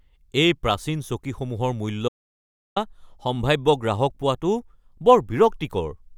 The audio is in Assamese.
এই প্ৰাচীন চকীসমূহৰ মূল্য সম্ভাব্য গ্ৰাহক পোৱাটো বৰ বিৰক্তিকৰ।